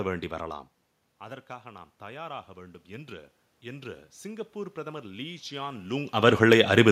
வேண்டி வரலாம் அதற்காக நாம் தயாராக வேண்டும் என்று என்று சிங்கப்பூர் பிரதமர் லீ சியான் லூங் அவர்களை